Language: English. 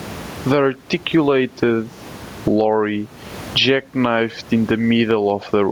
The articulated lorry jackknifed in the middle of the